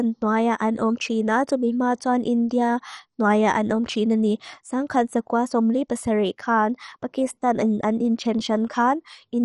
Naya and Omchina. Tumima tuan India, Naya and Omchina ni. Sangkat sekuas om li pasari kan Pakistan an inchenshan kan. India